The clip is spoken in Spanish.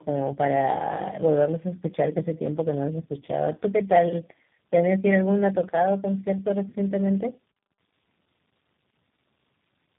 como para volverlos a escuchar, que hace tiempo que no los escuchaba. ¿Tú qué tal? ¿Tenías ir a alguna tocada o concierto recientemente?